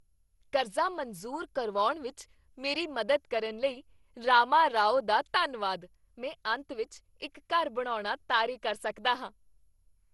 ਕਰਜ਼ਾ ਮਨਜ਼ੂਰ ਕਰਵਾਉਣ ਵਿੱਚ ਮੇਰੀ ਮਦਦ ਕਰਨ ਲਈ ਰਾਮਾਰਾਓ ਦਾ ਧੰਨਵਾਦ। ਮੈਂ ਅੰਤ ਵਿੱਚ ਇੱਕ ਘਰ ਬਣਾਉਣਾ ਤਾਰੇ ਕਰ ਸਕਦਾ ਹਾਂ।